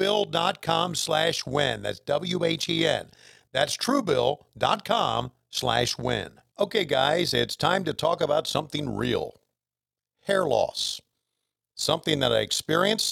truebill.com slash win. That's W-H-E-N. That's truebill.com slash win. Okay, guys, it's time to talk about something real. Hair loss. Something that I experienced